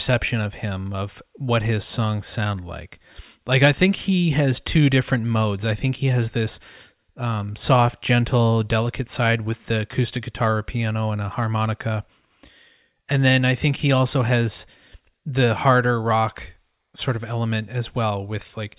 perception of him, of what his songs sound like. Like, I think he has two different modes. I think he has this um, soft, gentle, delicate side with the acoustic guitar or piano and a harmonica. And then I think he also has the harder rock sort of element as well with like